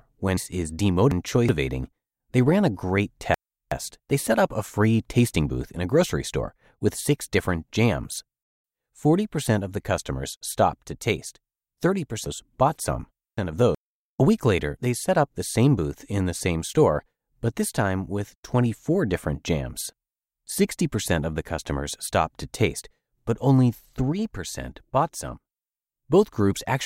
When Choice is Demotivating, they ran a great test. They set up a free tasting booth in a grocery store with six different jams. 40% of the customers stopped to taste. 30% of those bought some. A week later, they set up the same booth in the same store, but this time with 24 different jams. 60% of the customers stopped to taste, but only 3% bought some. Both groups actually